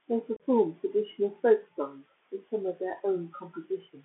They performed traditional folk songs and some of their own compositions.